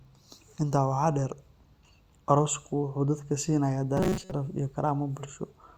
inta waxaa deer arooska wuxuu dadka siinaya